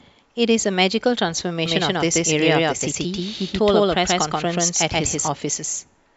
IT is A magical transformation of this area of the city he told A press conference at his offices